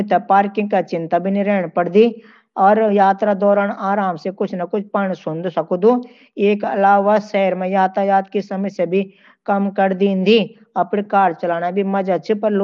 मुझे पार्किंग की चिंता नहीं करनी पड़ती अर मैं यात्रा के दौरान आराम से कुछ पढ़ या सुन सकत हूं। इसके अलावा, ई शहर मं यातायात की समस्या भी कम कर देत है। अपनी कार चलाने का भी मजा है, पर